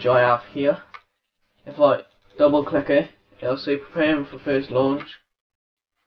I have here, if I double click it, it'll say preparing for first launch.